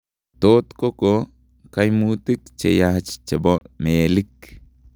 Tot kokoo kaimutik cheyaach chebo meelik